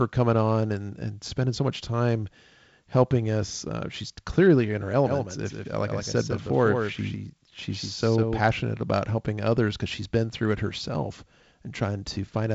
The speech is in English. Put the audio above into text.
her coming on and, and spending so much time helping us. Uh, she's clearly in her element. If, like I said before, if she she's so passionate about helping others because she's been through it herself and trying to find